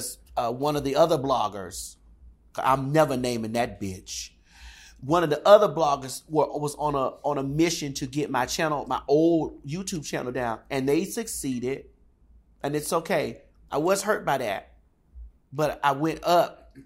uh, one of the other bloggers, I'm never naming that bitch. One of the other bloggers were, was on a on a mission to get my channel, my old YouTube channel down, and they succeeded. And it's okay. I was hurt by that, but I went up